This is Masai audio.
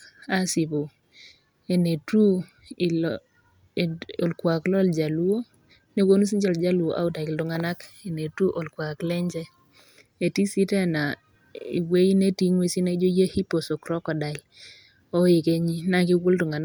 aasipu eneitiu olkwaak looljaluo, nepuonu sii ninche iljaluo aautaki iltung'anak enetiu olkwaak lenye. Etii sii teena ewueji natii ing'uesi naijoyie Hippos o Crocodile o iekenyi, naa kepuo iltung'ana